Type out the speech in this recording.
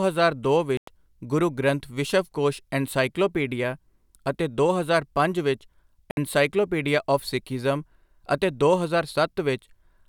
ਹਜ਼ਾਰ ਦੋ ਵਿੱਚ ਗੁਰੂ ਗ੍ਰੰਥ ਵਿਸ਼ਵਕੋਸ਼ ਐੱਨਸਾਈਕਲੋਪੀਡੀਆ ਅਤੇ ਦੋ ਹਜ਼ਾਰ ਪੰਜ ਵਿੱਚ ਐੱਨਸਾਈਕਲੋਪੀਡੀਆ ਆਫ ਸਿੱਖਇਜ਼ਮ ਅਤੇ ਦੋ ਹਜ਼ਾਰ ਸੱਤ ਵਿੱਚ